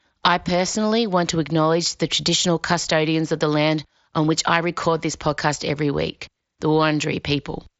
I personally want to acknowledge the traditional custodians of the land on which I record this podcast every week, the Wurundjeri people.